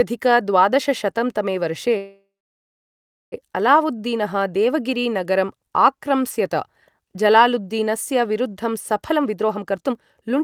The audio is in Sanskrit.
द्वादशशतं तमे वर्षे अलाउद्दीनः देवगिरि नगरं आक्रम्स्यत, जलालुद्दीनस्य विरुद्धं सफलं विद्रोहं कर्तुं